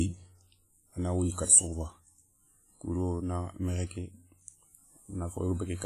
a na wouyi kata soukhouba koudo na mékhé ké na fo béguéyi